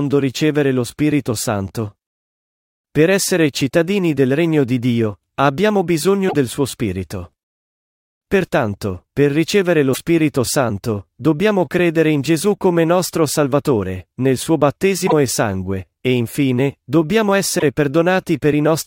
ricevere lo Spirito Santo? Per essere cittadini del regno di Dio, abbiamo bisogno del suo Spirito. Pertanto, per ricevere lo Spirito Santo, dobbiamo credere in Gesù come nostro Salvatore, nel suo battesimo e sangue, e infine, dobbiamo essere perdonati per i nostri